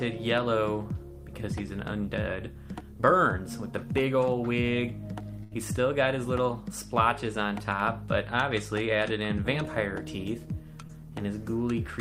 yellow, because he's an undead, Burns with the big old wig. He's still got his little splotches on top, but obviously added in vampire teeth and his ghouly,